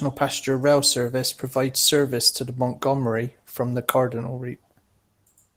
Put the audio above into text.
passenger rail service, provides service to Montgomery from the Cardinal route.